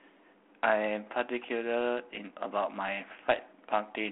I am particular in about my fried pumpkin